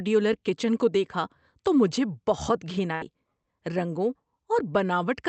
Modular kitchen کو دیکھا تو مجھے بہت گھن آئی۔ رنگوں اور بناوٹ کا